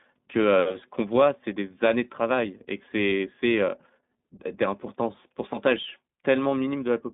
que euh, ce qu'on voit, c'est des années de travail, et que c'est, c'est euh, des un pourtant- pourcentage tellement minime de la